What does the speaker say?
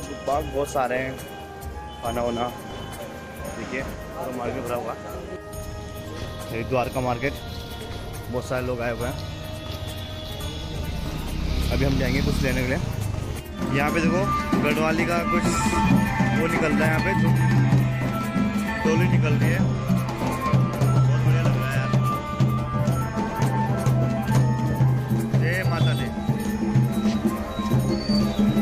बाग बहुत सारे हैं खाना वाना देखिए मार्केट भरा हुआ है द्वारका मार्केट बहुत सारे लोग आए हुए हैं अभी हम जाएंगे कुछ लेने के लिए यहाँ पे देखो गढ़वाली का कुछ वो निकलता है यहाँ पे तो टोली निकल रही है